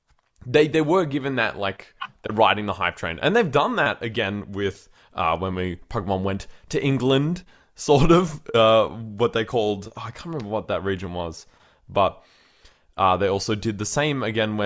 they they were given that like riding the hype train. And they've done that again with uh, when we Pokemon went to England, sort of uh, what they called. Oh, I can't remember what that region was, but uh, they also did the same again